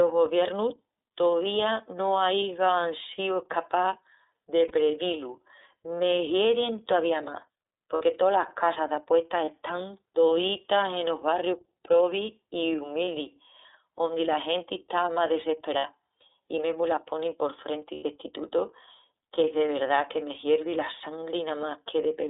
los goviernus tovía no aigan síu escapás de preví-lu me hiedi entovía más. Porque tolas casas d'apuestas estas están toítas enos barrius probis i umildis, ondl la genti está más desesperá. I mesmu las ponin por frenti d'estitutus, es que de verdá que me hiervi la sangri namás que de